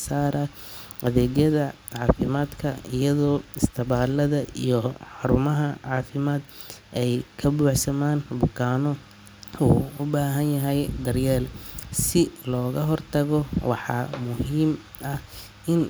saaraa adeegyada caafimaadka, iyadoo isbitaallada iyo xarumaha caafimaad ay ka buuxsamaan bukaanno u baahan daryeel. Si looga hortago, waxaa muhiim ah in